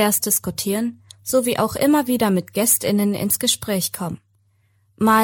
diskutieren, sowie auch immer wieder mit Gästinnen ins Gespräch kommen. Mal